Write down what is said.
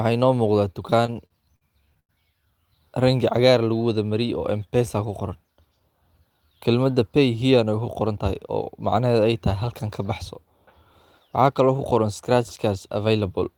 adeeg lacag la'aan ah oo ay soo saartay shirkadda Safaricom ee Kenya, kaas oo u oggolaaday dadka inay gudbiyaan ama